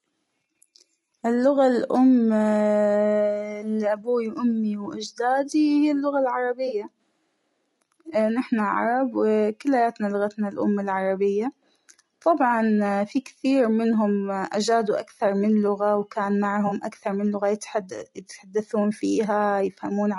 اللغة الأم ااا- لأبوى وأمى وأجدادى هى اللغة العربية ، نحنا عرب وكلياتنا لغتنا الأم العربية ، طبعاً فى كثير منهم أجادوا أكثر من لغة وكان معهم أكثر من لغة يت - يتحدثون فيها يفهمون